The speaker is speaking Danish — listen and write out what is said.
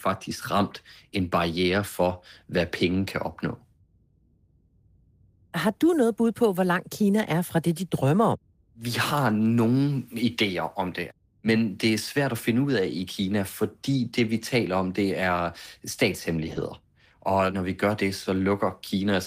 faktisk ramt en barriere for, hvad penge kan opnå. Har du noget bud på, hvor langt Kina er fra det, de drømmer om? Vi har nogle idéer om det. Men det er svært at finde ud af i Kina, fordi det vi taler om, det er statshemmeligheder. Og når vi gør det, så lukker Kina